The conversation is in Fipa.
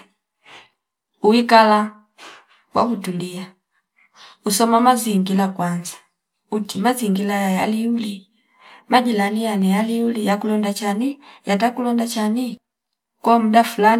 uwikala kwa utulia usom mazingila kwanza uti mazingila yali ulili majilani yane yaliuli yaku londa chani yata kulonda chani kwa mdaa fulani